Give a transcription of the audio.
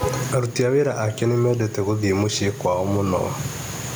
Aruti a wĩra ake nĩ mendete gũthiĩ mũciĩ kwao mũno.